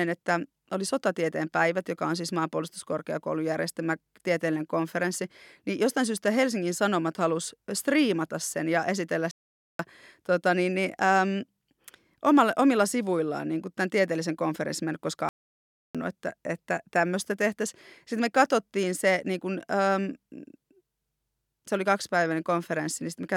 että oli sotatieteen päivät, joka on siis maanpuolustuskorkeakoulun järjestämä tieteellinen konferenssi, niin jostain syystä Helsingin Sanomat halusi striimata sen ja esitellä tota niin, niin, äm, omalla, omilla sivuillaan niin tämän tieteellisen konferenssin. Mä en koskaan huomannut, että, että tämmöistä tehtäisiin. Sitten me katsottiin se, niin kuin, äm, se oli kaksipäiväinen konferenssi, niin sitten me